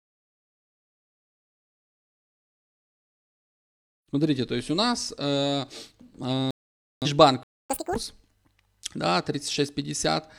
Смотрите, то есть у нас э, э, межбанковский курс, да, 36,50